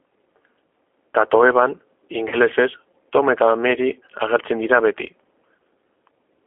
Tatoeban, ingelesez, Tom eta Mary agertzen dira beti.